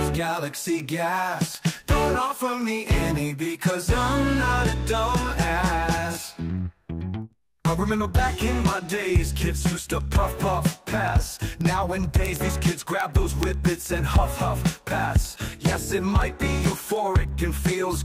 galaxy gas Don't offer me any because I'm not a dumbass I remember back in my days, kids used to puff puff pass Nowadays these kids grab those whippets and huff huff pass Yes, it might be euphoric and feels